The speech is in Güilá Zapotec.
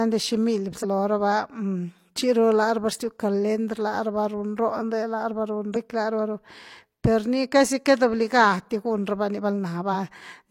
nandia xi mil bzalorava chiru lárava rsiu calendr lárava run róh nde arava run rëcki lárava run per ni casi queity obligad di gun rava ni valna va,